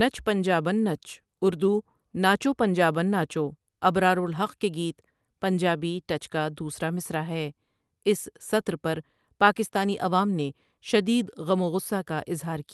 نچ پنجابن نچ ٱردو ناچو پنجابن ناچو ابرار الحق کے گیت پنجابی ٹچ کا دوسرا مصرع ہے اس سطر پر پاکستانی عوام نے شدید غم و غصہ کا اظہار